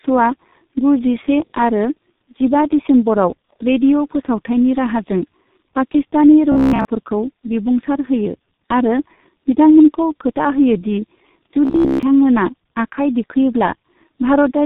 गु, जिसे आरो जिबा दिसेम्बरयाव रेडिय' फोसावथायनि राहाजों पाकिस्तानी रौनियाफोरखौ बिबुंसार होयो आरो बिथांमोनखौ खोथा होयोदि जुदि बिथांमोना आखाय दिखोयोब्ला भारतयारि